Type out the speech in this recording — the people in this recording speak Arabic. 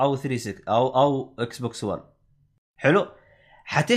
او 3 او او اكس بوكس 1 حلو حتشتغل